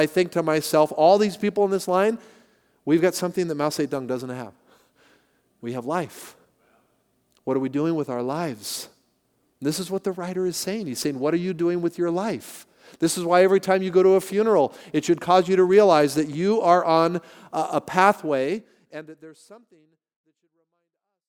I think to myself, all these people in this line, we've got something that Mao Zedong doesn't have. We have life. What are we doing with our lives? This is what the writer is saying. He's saying, What are you doing with your life? This is why every time you go to a funeral, it should cause you to realize that you are on a, a, pathway and that there's something that should remind us